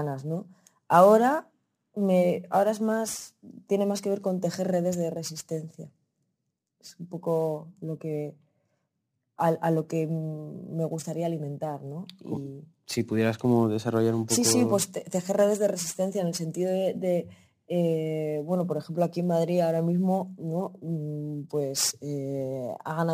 ganas, ¿no? Ahora me, ahora es más, tiene más que ver con tejer redes de resistencia. Es un poco lo que, a, lo que me gustaría alimentar, ¿no? Y, si pudieras como desarrollar un poco... Sí, sí, pues tejer redes de resistencia en el sentido de, eh, bueno, por ejemplo, aquí en Madrid ahora mismo, ¿no? Mm, pues eh, ha